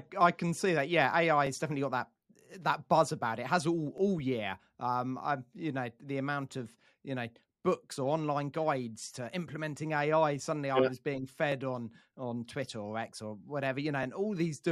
I can see that. Yeah, AI's definitely got that that buzz about it. it has all all year. Um, I you know the amount of you know books or online guides to implementing AI. Suddenly, yeah. I was being fed on on Twitter or X or whatever, you know, and all these